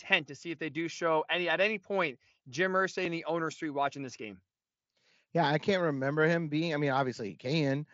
intent to see if they do show any at any point Jim Irsay in the owner street watching this game. Yeah, I can't remember him being. I mean, obviously he can.